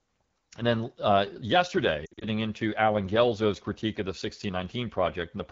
And then uh, yesterday, getting into Allen Guelzo's critique of the 1619 Project and the